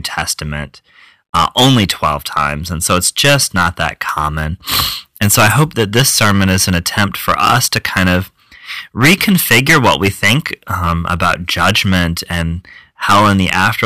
Testament, uh, only 12 times. And so it's just not that common. And so I hope that this sermon is an attempt for us to kind of reconfigure what we think um, about judgment and hell and the